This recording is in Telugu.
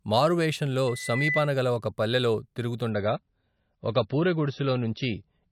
మారువేషంలో, సమీపాన గల ఒక పల్లెలో, తిరుగుతుండగా, ఒక పూరిగుడెసెలో నుంచి,